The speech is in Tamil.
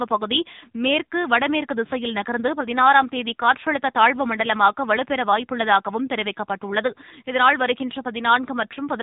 பகுதி மேற்கு வடமேற்கு திசையில் நகர்ந்து பதினாறாம் தேதி காற்றழுத்த தாழ்வு மண்டலமாக வலுப்பெற வாய்ப்புள்ளதாகவும் தெரிவிக்கப்பட்டுள்ளது இதனால் வருகின்ற பதினான்கு மற்றும்